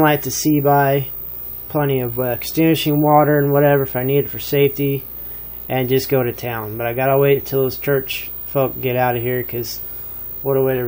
to see by, plenty of uh, extinguishing water and whatever if I need it for safety, and just go to town. But I gotta wait until those church folk get out of here because what a way to